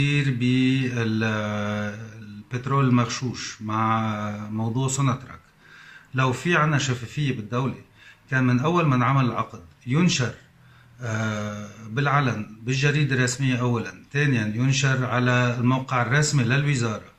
بالبترول المغشوش مع موضوع سوناتراك لو في عنا شفافية بالدولة كان من أول ما انعمل العقد ينشر آه، بالعلن بالجريدة الرسمية أولا ثانيا ينشر على الموقع الرسمي للوزارة